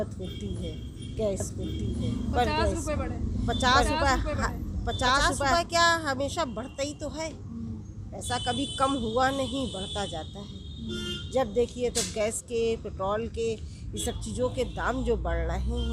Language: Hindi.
होती है गैस की पचास रुपये बढ़े पचास रुपये पचास रुपये क्या हमेशा बढ़ता ही तो है पैसा कभी कम हुआ नहीं बढ़ता जाता है जब देखिए तो गैस के पेट्रोल के ये सब चीज़ों के दाम जो बढ़ रहे हैं